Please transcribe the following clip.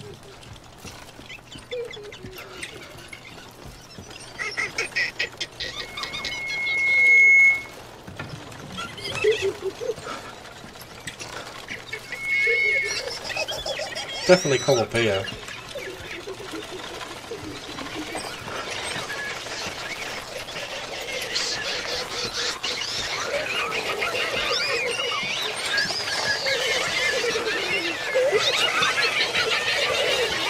tem como pegar.